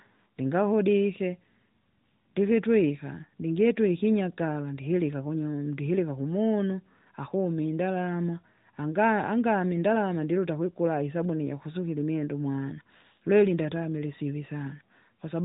ndingahudike, ndikitwika ningitwi kinyakala ndihilika kunyu ndihilika kumunu, akumi indalama, angaa- angami indalama ndiluta kuikula isabuni ijakusukila imwenda umwana, lweri ndatamili isivi sana. Kwasaababu